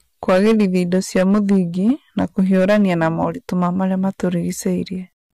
kũagĩrithia indo cia mũthingi, na kũhiurania na moritũ ma marĩa matũrigicĩirie